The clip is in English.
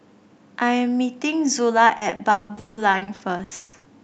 I am meeting Zula at Baboo Lane first